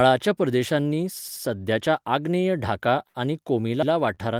मळाच्या प्रदेशांनी सद्याच्या आग्नेय ढाका आनी कोमिला वाठारांचो